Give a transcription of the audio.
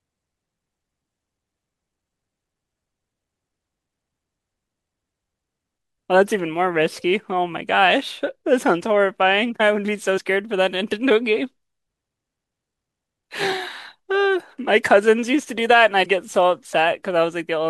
Well, that's even more risky. Oh my gosh. That sounds horrifying. I would be so scared for that Nintendo game. Uh, my cousins used to do that, and I'd get so upset because I was like the only,